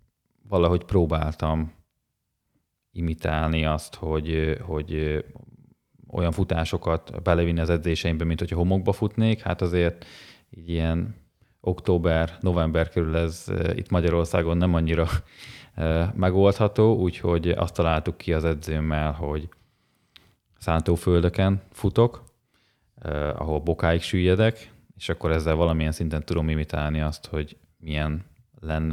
valahogy próbáltam imitálni azt, hogy, hogy olyan futásokat belevinni az edzéseimbe, mint hogyha homokba futnék, hát azért így ilyen október, november körül ez itt Magyarországon nem annyira megoldható, úgyhogy azt találtuk ki az edzőmmel, hogy szántóföldöken futok, ahol bokáig süllyedek, és akkor ezzel valamilyen szinten tudom imitálni azt, hogy milyen lenne,